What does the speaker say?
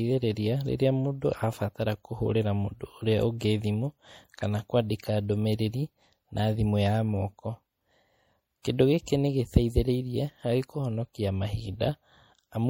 gũteithĩrĩria, rĩrĩa mũndũ abatara kũhũrĩra mũndũ ũrĩa ũngĩ thimũ, kana kwandĩka ndũmĩrĩri, na thimũ ya moko, kĩndũ gĩkĩ nĩ gĩteithĩrĩirie harĩ kũhonokia mahinda, amu